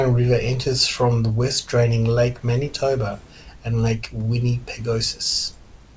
River enters from the west draining Lake Manitoba and Lake Winnipegosis.